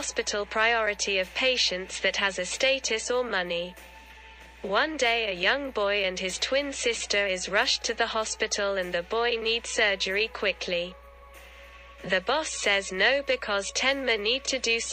hospital priority of patients that has a status or money. One day a young boy and his twin sister is rushed to the hospital and the boy needs surgery quickly. The boss says no because Tenma need to do